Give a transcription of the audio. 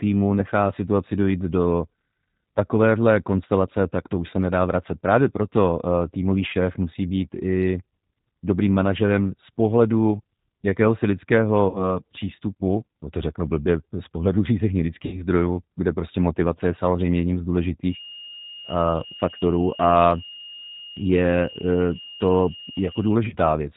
týmu nechá situaci dojít do takovéhle konstelace, tak to už se nedá vracet. Právě proto eh, týmový šéf musí být i dobrým manažerem z pohledu jakéhosi lidského přístupu, no to řeknu blbě, z pohledu řízení lidských zdrojů, kde prostě motivace je samozřejmě jedním z důležitých faktorů a je to jako důležitá věc